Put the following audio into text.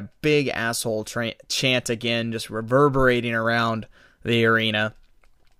a big asshole tra- chant again, just reverberating around the arena.